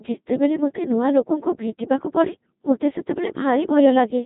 ଯେତେବେଳେ ମୋତେ ନୂଆ ଲୋକଙ୍କୁ ଭେଟିବାକୁ ପଡ଼େ, ମୋତେ ସେତେବେଳେ ଭାରି ଭୟ ଲାଗେ।